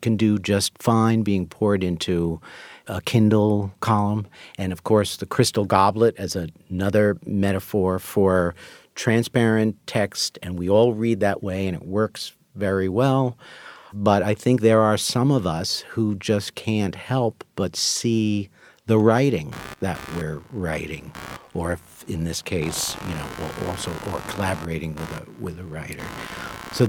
can do just fine being poured into a Kindle column. And of course, the crystal goblet as another metaphor for transparent text. And we all read that way and it works very well. But I think there are some of us who just can't help but see the writing that we're writing, or if, in this case, you know, also or collaborating with a with a writer. So